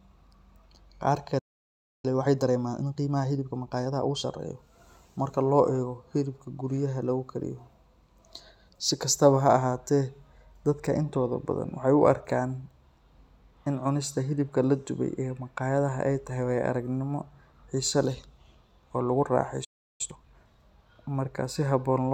Qaar kale waxay dareemaan in qiimaha hilibka maqaayadaha uu sarreeyo marka loo eego hilibka guryaha lagu kariyo. Si kastaba ha ahaatee, dadka intooda badan waxay u arkaan in cunista hilibka la dubay ee maqaayadaha ay tahay waayo-aragnimo xiiso leh oo lagu raaxaysto marka si habboon